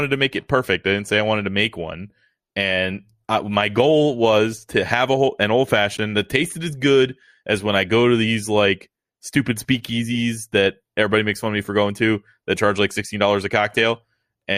to make it perfect. I didn't say I wanted to make one, and I, my goal was to have a whole, an old fashioned that tasted as good as when I go to these like stupid speakeasies that everybody makes fun of me for going to that charge like sixteen dollars a cocktail